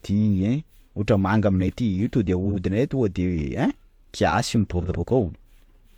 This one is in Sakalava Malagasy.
aty, ein! ohatra manga aminay aty, io to de ahodinay to de: ein! _x000D_ Kiasy io mibôaka bakao!